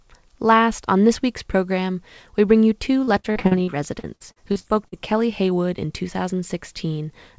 Last, on this week's program, we bring you two Letcher County residents who spoke to Kelly Haywood in 2016